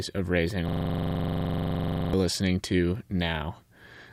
of raising listening to now.